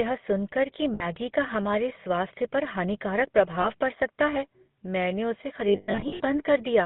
यह सुनकर कि मैगी का हमारे स्वास्थ्य पर हानिकारक प्रभाव पड़ सकता है, मैंने उसे खरीदना ही बंद कर दिया।